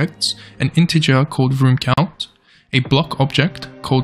objects, an integer called room count, a block object called